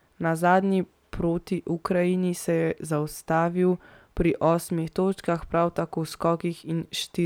Na zadnji proti Ukrajini se je zaustavil pri osmih točkah, prav toliko skokih in